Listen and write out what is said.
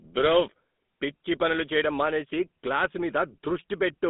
ధృవ్, పిచ్చి పనులు చేయడం మానేసి, క్లాసు మీద దృష్టి పెట్టు!